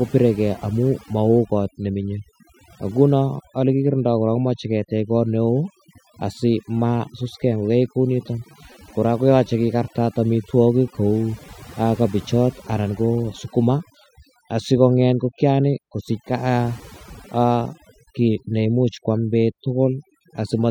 kopiregei amu ma oo kot menye. Nguno ole kikirindai korok ko mache ketech kot ne oo asimasusgei ngokaik kou nitok. Korok koyache kikartat amitwogik kou kabejat anan ko sukuma asikong'et ngokiani kosich ki ne imuch koam peet tugul asimatepi